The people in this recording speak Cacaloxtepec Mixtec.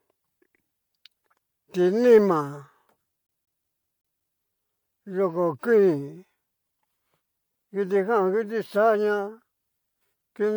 ti nima, yoko kuii, ktijan ngu kiti xa'a ña kini